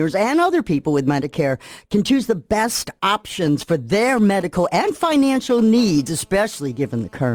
and other people with Medicare can choose the best options for their medical and financial needs, especially given the current